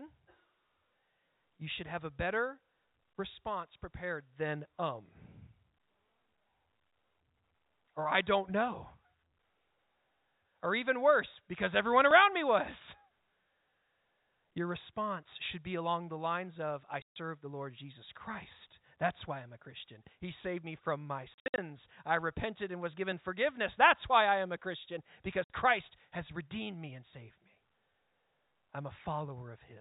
you should have a better response prepared than, um, or I don't know, or even worse, because everyone around me was your response should be along the lines of, I serve the Lord Jesus Christ. That's why I'm a Christian. He saved me from my sins. I repented and was given forgiveness. That's why I am a Christian, because Christ has redeemed me and saved me. I'm a follower of